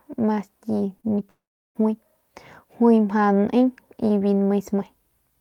mas nip juay juay mjau neng y biu nmes me